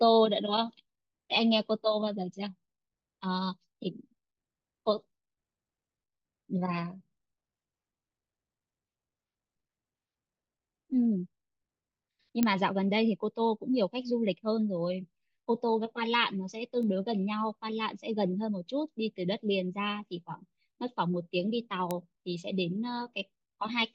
Tô đã đúng không em nghe Cô Tô bao giờ chưa Ờ, thì cô và ừ. nhưng mà dạo gần đây thì Cô Tô cũng nhiều khách du lịch hơn rồi Cô Tô với Quan Lạn nó sẽ tương đối gần nhau Quan Lạn sẽ gần hơn một chút đi từ đất liền ra thì khoảng mất khoảng một tiếng đi tàu thì sẽ đến ờ, cái có hai